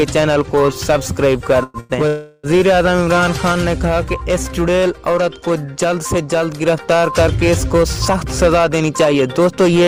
channel को subscribe कर दें वजीर अजम इमरान खान ने कहा कि इस चुड़ैल औरत को जल्द से जल्द गिरफ्तार करके इसको सख्त सजा देनी चाहिए दोस्तों ये